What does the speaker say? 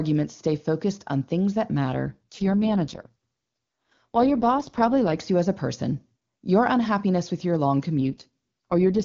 arguments stay focused on things that matter to your manager. While your boss probably likes you as a person, your unhappiness with your long commute, or your